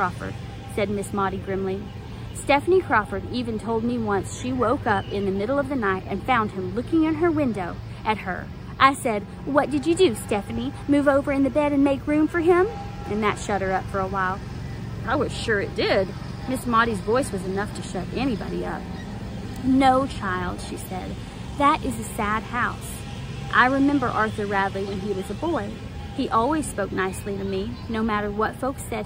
Crawford, said Miss Maudie grimly. Stephanie Crawford even told me once she woke up in the middle of the night and found him looking in her window at her I said, what did you do, Stephanie? Move over in the bed and make room for him? And that shut her up for a while. I was sure it did. Miss Maudie's voice was enough to shut anybody up. No, child, she said. That is a sad house. I remember Arthur Radley when he was a boy. He always spoke nicely to me, no matter what folks said